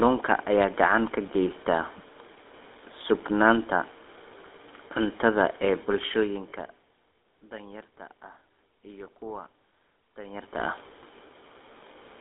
Kalluunka ayaa gacan ka geysta sugnaanta cuntada ee bulshooyinka danyarta ah iyo kuwa danyarta ah.